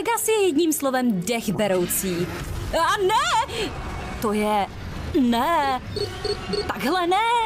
Legacy je jedním slovem dechberoucí. A ne! To je... Ne! Takhle ne!